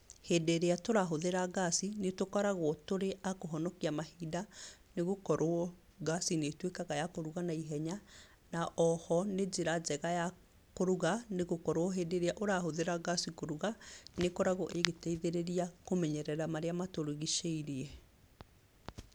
Hĩndĩ ĩrĩa tũrahũthĩra ngaci, nĩtũkoragwo tũrĩ a kũhonokia mahinda nĩgũkorwo ngaci nĩĩtuĩkaga ya kũruga naihenya na oho nĩ njĩra njega ya kũruga nĩgũkorwo hĩndĩ ĩrĩa ũrahũthĩra ngaci kũruga, nĩĩkoragwo ĩgĩteithĩrĩria kũmenyerera marĩa matũrigicĩirie.